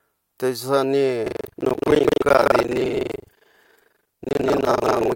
te xa ni ñokwin ñndini ñndaa ñnuwani